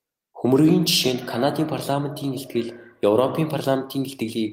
Хөмрөгийн жишээнд Канадын парламентын илтгэл, европын парламентын илтгэлийг